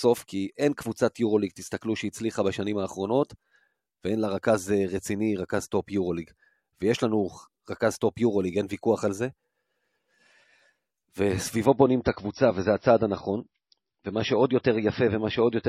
סוף, כי אין קבוצת יורוליג, תסתכלו, שהצליחה בשנים האחרונות, ואין לה רכז אה, רציני, רכז טופ יורוליג. ויש לנו רכז טופ יורוליג, אין ויכוח על זה. וסביבו בונים את הקבוצה, וזה הצעד הנכון. ומה שעוד יותר יפה ומה שעוד יותר